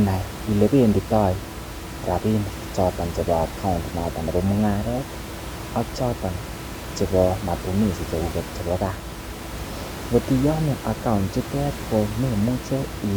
inai ile benditoi rabinik choto chebo account inoto nebo mung'aret ak choto chebo matumizi chekuget bo ga ngot iyome account ichutet komemuche